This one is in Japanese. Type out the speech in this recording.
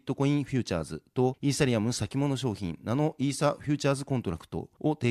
トコインフューチャーズと、イーサリアム先物商品、ナノイーサフューチャーズコントラクトを提